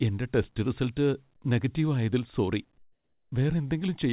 എന്റെ test result negative ആയതിൽ sorry. വേറെ എന്തെങ്കിലും